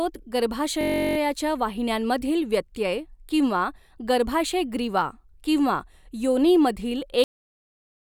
गर्भाशयाच्या वाहिन्यांमधील व्यत्यय किंवा गर्भाशयग्रीवा किंवा योनीमधील एक